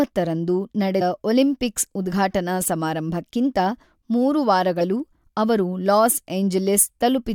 ಮೂವತ್ತರಂದು ನಡೆದ ಒಲಿಂಪಿಕ್ಸ್‌ನ ಉದ್ಘಾಟನಾ ಸಮಾರಂಭಕ್ಕಿಂತ ಮೂರು ವಾರಗಳ ಮೊದಲು ಅವರು ಲಾಸ್ ಏಂಜಲೀಸ್ ತಲುಪಿದರು.